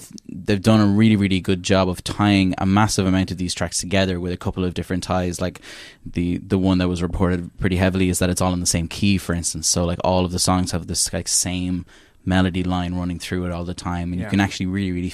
th- they've done a really, really good job of tying a massive amount of these tracks together with a couple of different ties. Like the the one that was reported pretty heavily is that it's all in the same key, for instance. So like all of the songs have this like same melody line running through it all the time, and yeah. you can actually really, really